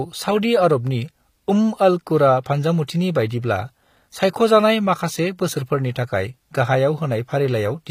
Saudi आरबनि उम्म अल-कुरा फान्जामुथिनि बायदिब्ला सायख'जानाय माखासे बोसोरफोरनि थाखाय गाहाइयाव होनाय फारिलायाव